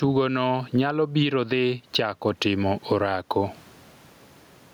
no nyalo biro dhi chako timo orako